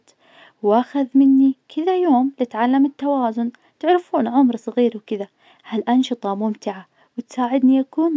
وأخذ مني كذا يوم لأتعلم التوازن تعرفون عمري صغير وكذا. ها الأنشطة ممتعة وتساعدني أكون